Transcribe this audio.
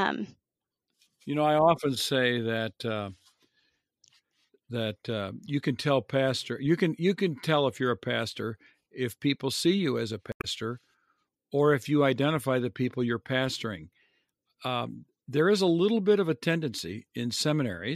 Um, you know, I often say that uh, that uh, you can tell pastor you can you can tell if you're a pastor if people see you as a pastor, or if you identify the people you're pastoring. Um, there is a little bit of a tendency in seminaries